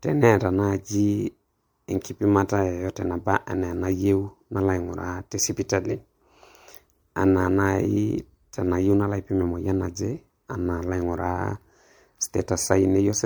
teneeta naaji enkipimata yoyote naba enaa enayieu alo aing'uraa te sipitali. Ena nai teneyieu nalo aipim emoyian naje ena nalo ang'uraa status ainei